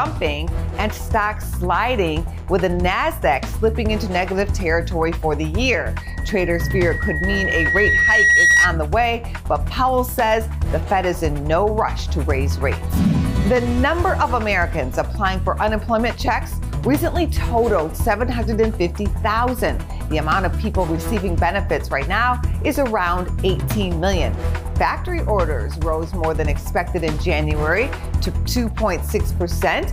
jumping and stocks sliding, with the NASDAQ slipping into negative territory for the year. Traders fear it could mean a rate hike is on the way, but Powell says the Fed is in no rush to raise rates. The number of Americans applying for unemployment checks recently totaled 750,000. The amount of people receiving benefits right now is around 18 million. Factory orders rose more than expected in January to 2.6%.